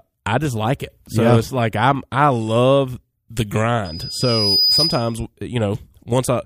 I just like it. So yeah. it's like I'm I love the grind. So sometimes you know once I